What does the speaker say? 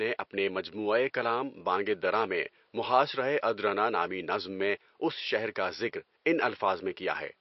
نے اپنے مجموعۂ کلام بانگ درا میں محاصرۂ ادرنہ نامی نظم میں اس شہر کا ذکر ان الفاظ میں کیا ہے۔